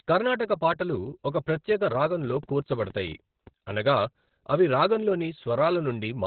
కర్ణాటక పాటలు ఒక ప్రత్యేక రాగంలో కూర్చబడతాయి, అనగా అవి రాగంలోని స్వరాలనుండి